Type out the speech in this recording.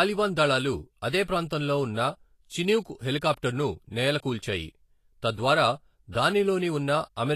Taliban దళాలు అదే ప్రాంతంలో ఉన్న చినూక్ హెలికాప్టర్ను నేలకూల్చాయి, తద్వారా దానిలోని ఉన్న